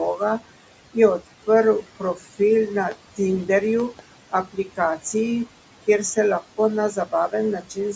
je odprl profil na Tinderju, aplikaciji, kjer se lahko na zabaven način